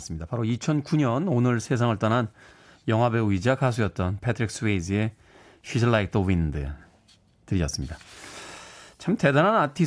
떠났습니다. 바로 2009년 오늘 세상을 떠난 영화배우이자 가수였던 패트릭 스웨이즈의 She's Like the Wind 들이었습니다. 참 대단한